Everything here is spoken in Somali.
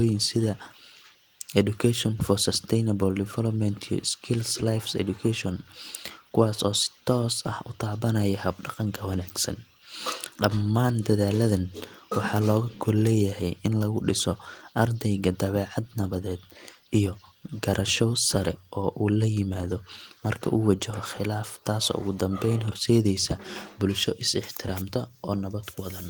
sida Education for Sustainable Development iyo Life Skills Education kuwaas oo si toos ah u taabanaya hab-dhaqanka wanaagsan. Dhammaan dadaalladan waxaa looga gol leeyahay in laga dhiso ardayga dabeecad nabadeed iyo garasho sare oo uu la yimaado marka uu wajahayo khilaaf, taasoo ugu dambeyn horseedaysa bulsho is ixtiraamta oo nabad ku wada